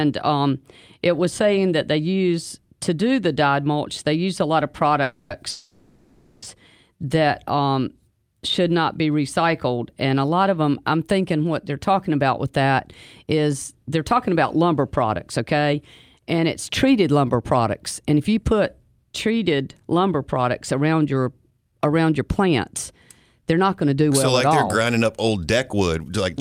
um, it was saying that they use to do the dyed mulch. They use a lot of products that um, should not be recycled. And a lot of them, I'm thinking what they're talking about with that is they're talking about lumber products, okay? And it's treated lumber products. And if you put treated lumber products around your around your plants, they're not going to do well. So like they're grinding up old deck wood, like